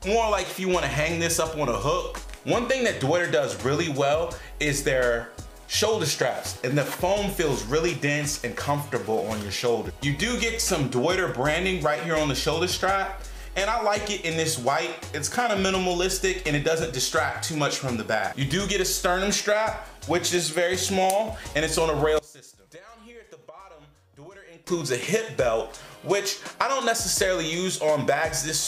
more like if you wanna hang this up on a hook. One thing that Deuter does really well is their shoulder straps and the foam feels really dense and comfortable on your shoulder. You do get some Deuter branding right here on the shoulder strap and I like it in this white. It's kind of minimalistic and it doesn't distract too much from the back. You do get a sternum strap which is very small and it's on a rail system. Down here at the bottom, Deuter includes a hip belt which I don't necessarily use on bags this